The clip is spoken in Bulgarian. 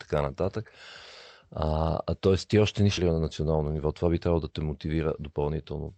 така нататък. А, а т.е. ти още нищо спечелил на национално ниво. Това би трябвало да те мотивира допълнително.